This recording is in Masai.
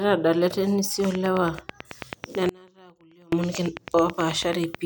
Tenetadale tenisi olewa nenata omon opashari